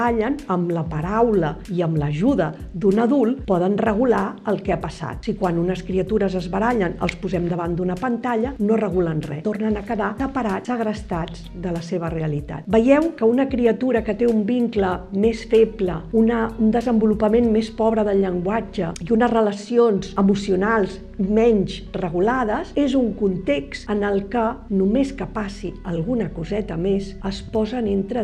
barallen, amb la paraula i amb l'ajuda d'un adult poden regular el que ha passat. Si quan unes criatures es barallen els posem davant d'una pantalla, no regulen res. Tornen a quedar separats, agrestats de la seva realitat. Veieu que una criatura que té un vincle més feble, una, un desenvolupament més pobre del llenguatge i unes relacions emocionals menys regulades, és un context en el que només que passi alguna coseta més es posa en entredit